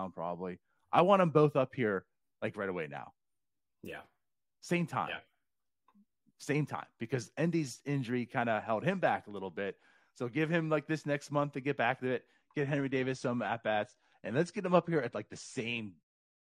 probably. I want them both up here like right away now. Yeah. Same time. Yeah. Same time because Endy's injury kind of held him back a little bit. So give him like this next month to get back to it. Get Henry Davis some at bats and let's get him up here at like the same day.